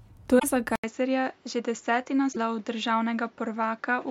To za Gajserja že deseti naslov državnega prvaka v